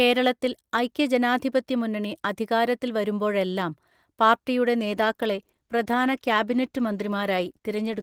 കേരളത്തിൽ ഐക്യ ജനാധിപത്യമുന്നണി അധികാരത്തിൽ വരുമ്പോഴെല്ലാം പാർട്ടിയുടെ നേതാക്കളെ പ്രധാന കാബിനറ്റ് മന്ത്രിമാരായി